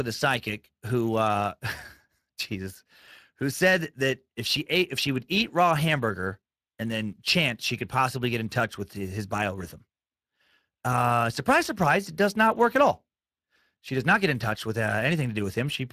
with a psychic who, uh, Jesus, who said that if she ate, if she would eat raw hamburger and then chant, she could possibly get in touch with his biorhythm. Uh, surprise, surprise, it does not work at all. She does not get in touch with uh, anything to do with him. She